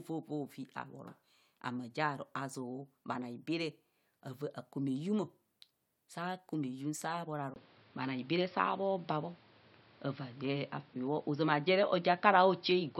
ovoviovovi abhoro ama jie aru azuu bhanai baree akum eyam saa kum eyum sa bhoro aru bhanai baree saa bho baa bho avaa je afi bho ozạmạ aje re oja akara ocha igwa